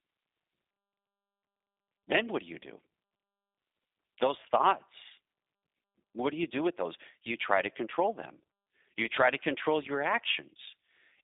Then what do you do? Those thoughts what do you do with those? You try to control them. You try to control your actions.